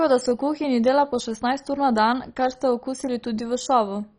da se v kuhinji dela po šestnajst ur na dan, kar ste okusili tudi v šovu.